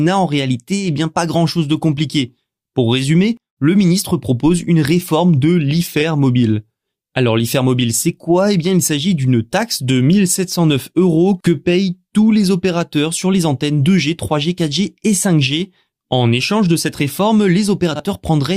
n'a en réalité eh bien pas grand-chose de compliqué. Pour résumer, le ministre propose une réforme de l'IFER mobile. Alors l'IFER mobile, c'est quoi Eh bien, il s'agit d'une taxe de 1709 euros que payent tous les opérateurs sur les antennes 2G, 3G, 4G et 5G. En échange de cette réforme, les opérateurs prendraient